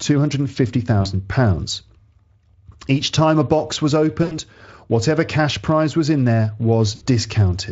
£250,000. Each time a box was opened, whatever cash prize was in there was discounted.